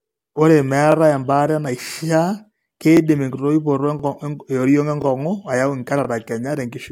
ore meetae embaare neishiaa, keidim enkitoipoto eoriong' enkong'u ayau incataract kenya tenkishui.